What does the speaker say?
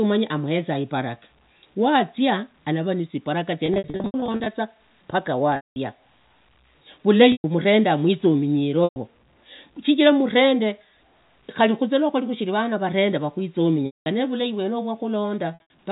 ndiono amuhezanga ibaraha lwazia alavaa nizibaraka zilamulonda za paka wazia vulai vusa murende hamwizominyire yoro shichira murende khari khunge khashiri vana varende vakwisominyanga ne vulai vwene vwakhulonda